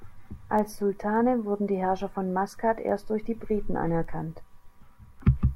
Als Sultane wurden die Herrscher von Maskat erst durch die Briten anerkannt.